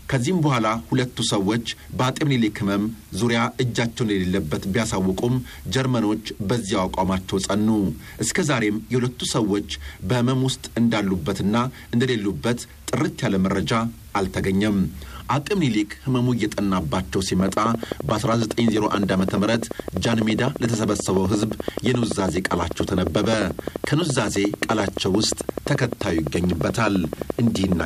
ከዚህም በኋላ ሁለቱ ሰዎች በአጤ ምኒልክ ህመም ዙሪያ እጃቸውን የሌለበት ቢያሳውቁም ጀርመኖች በዚያው አቋማቸው ጸኑ። እስከ ዛሬም የሁለቱ ሰዎች በህመም ውስጥ እንዳሉበትና እንደሌሉበት ጥርት ያለ መረጃ አልተገኘም። አጤ ምኒልክ ህመሙ እየጠናባቸው ሲመጣ በ1901 ዓ ም ጃን ሜዳ ለተሰበሰበው ህዝብ የኑዛዜ ቃላቸው ተነበበ። ከኑዛዜ ቃላቸው ውስጥ ተከታዩ ይገኝበታል። እንዲህ